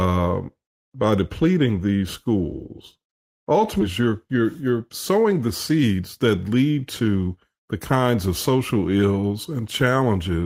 uh, by depleting these schools, ultimately is you're you're you're sowing the seeds that lead to the kinds of social ills and challenges